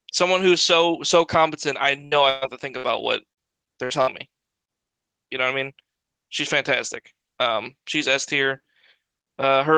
someone who's so so competent, I know I don't have to think about what they're telling me. You know what I mean? She's fantastic. Um, she's S tier. Uh, her